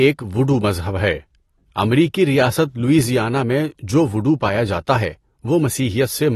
ایک وڈوو مذہب ہے۔ امریکی ریاست لوویزیانا میں جو وُڈوو پایا جاتا ہے وہ مسیحیت سے